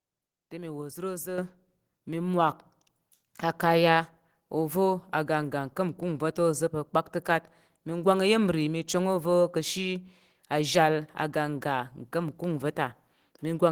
te mi wazər wazər mi mwak akaya ova̱ a gangan ka̱ ɓa to zəp kpaktəkat mi gwang iya̱m ri mi chang ova̱ ka̱ ashi azhal ganga kam nkung va̱ta mi gwang